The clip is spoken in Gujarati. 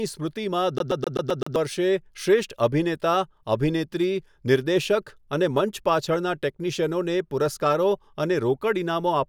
સ્મૃતિમાં વર્ષે શ્રેષ્ઠ અભિનેતા, અભિનેત્રી, નિર્દેશક અને મંચ પાછળના ટેકનિશ્યિનને પુરસ્કારો અને રોકડ ઇનામો